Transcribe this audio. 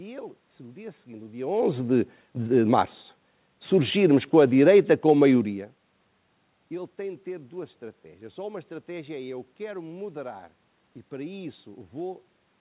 ele, se no dia seguinte, no dia 11 de, de março, surgirmos com a direita com maioria, ele tem de ter duas estratégias. Só uma estratégia é eu quero moderar e para isso vou